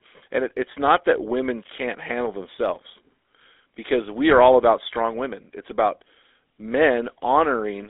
And it, it's not that women can't handle themselves because we are all about strong women. It's about men honoring